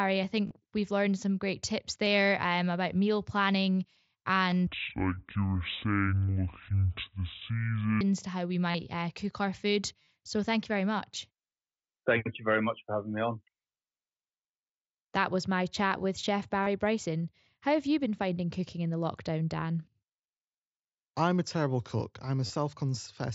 Barry. I think we've learned some great tips there um, about meal planning and, like you were saying, looking to the seasons to how we might uh, cook our food. So, thank you very much. Thank you very much for having me on. That was my chat with Chef Barry Bryson. How have you been finding cooking in the lockdown, Dan? I'm a terrible cook. I'm a self confessed